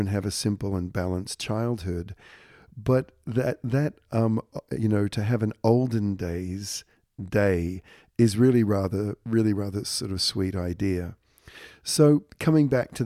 have a simple and balanced childhood. But that that um, uh, you know to have an olden days day is really rather, really rather sort of sweet idea. So coming back to